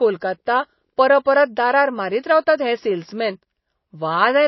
कोलकात्ता परपरत दारार मारीत रावतात हे सेल्समॅन. वाज